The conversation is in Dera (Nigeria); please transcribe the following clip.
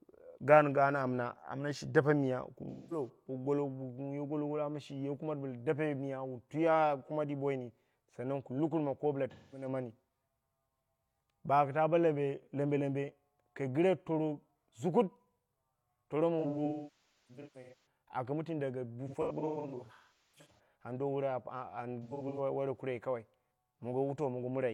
gaan gaan amna, amna shi dape miya wun wun ye gogolo shi dape miya twi ah kumat yi boini saanan kun lukurma koma bɨla mani sound baka ta bo lambe, lambe lambe kai gɨre toro sukut, toro ma wurwo wo kai gɨrmai aka mɨtini daga por bɨrakondo har basha an do wore ando gire, ando wore kurei kawai, mongo wutau mongo mɨrai